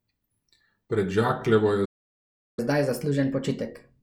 Pred Žakljevo je zdaj zaslužen počitek.